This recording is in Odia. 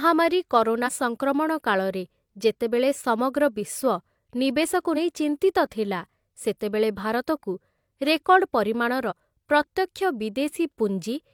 ମହାମାରୀ କରୋନା ସଂକ୍ରମଣ କାଳରେ ଯେତେବେଳେ ସମଗ୍ର ବିଶ୍ୱ ନିବେଶକୁ ନେଇ ଚିନ୍ତିତ ଥିଲା, ସେତେବେଳେ ଭାରତକୁ ରେକର୍ଡ଼ ପରିମାଣର ପ୍ରତ୍ୟକ୍ଷ ବିଦେଶୀ ପୁଞ୍ଜି